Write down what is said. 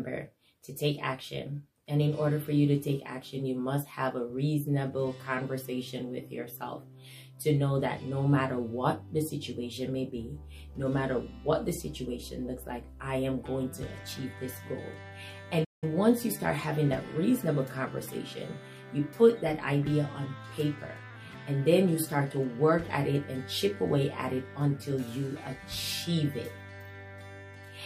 to take action. And in order for you to take action, you must have a reasonable conversation with yourself to know that no matter what the situation may be, no matter what the situation looks like, I am going to achieve this goal. And once you start having that reasonable conversation, you put that idea on paper and then you start to work at it and chip away at it until you achieve it.